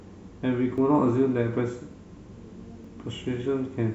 and we could not assume that can